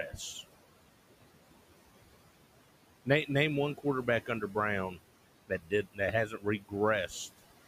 Na- name one quarterback under Brown that did that hasn't regressed.